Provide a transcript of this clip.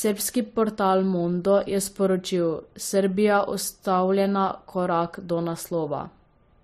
Srbski portal Mondo je sporočil: ''Srbija ustavljena korak do naslova.